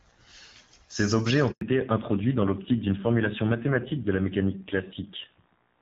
Ces objets ont été introduits dans l'optique d'une formulation mathématique de la mécanique classique.